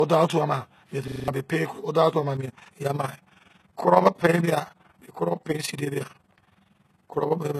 dau otu ama, kro bo pe mi ya ma i kro pesi de ba, kro bo, kro pesi de ba